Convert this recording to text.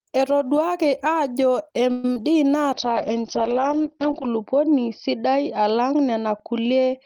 Etoduaaki aajo MD naata enchalan enkulupuoni sidai alang Nena kulie